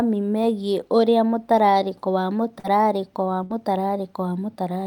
mami megiĩ ũrĩa mũtararĩko wa mũtararĩko wa mũtararĩko wa mũtararĩko